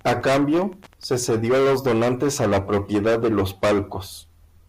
A cambio, se cedió a los donantes a la propiedad de los Palcos.